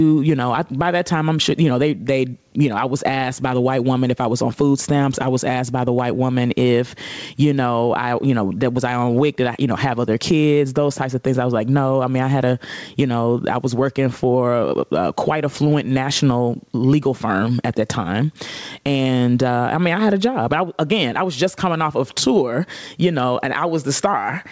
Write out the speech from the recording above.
you know I, by that time i'm sure you know they they you know i was asked by the white woman if i was on food stamps i was asked by the white woman if you know i you know that was i on wic did i you know have other kids those types of things i was like no i mean i had a you know i was working for a, a quite a fluent national legal firm at that time and uh, i mean i had a job I, again i was just coming off of tour you know and i was the star